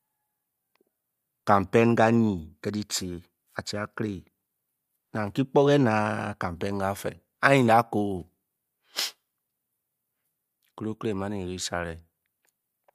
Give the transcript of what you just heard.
kápen kanyee ke dyici ke, kyi kpoke, kan pén káfee anyn nda'koo, nkwe-okere n nán eri-sara